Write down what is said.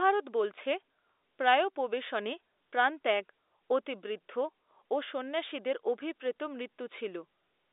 বলছে প্রায়োপবেশনে প্রাণত্যাগ অতি বৃদ্ধ ও সন্ন্যাসীদের অভিপ্রেত মৃত্যু ছিল